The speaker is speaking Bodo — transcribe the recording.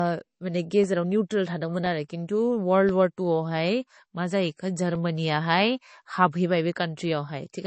बिने गेज् रओ नेउत्रल् थदन्ग् मन्न रओ, किन्तु वोर्ल्द् वर् त्वो औ है, मज एक गेर्मनिअ है, हभि बैबे चोउन्त्र्य् औ है, थेब्ल